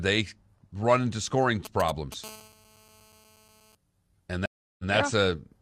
they run into scoring problems, and that's yeah. a